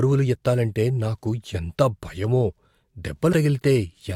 బరువులు ఎత్తాలంటే నాకు ఎంత భయమో. దెబ్బలు తగిల్తే